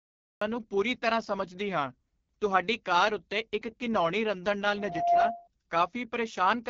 ਨੂੰ ਪੂਰੀ ਤਰ੍ਹਾਂ ਸਮਝਦੀ ਹਾਂ। ਤੁਹਾਡੀ ਕਾਰ ਉੱਤੇ ਇੱਕ ਘਿਣਾਉਣੀ ਰੰਦਣ ਨਾਲ ਨਜਿੱਠਣਾ ਕਾਫ਼ੀ ਪ੍ਰੇਸ਼ਾਨ